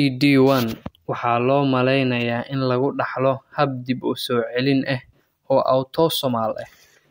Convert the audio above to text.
one waxaa loo maleynayaa in lagu dhaxlo hab dib u soo celin ah oo autosomal ah.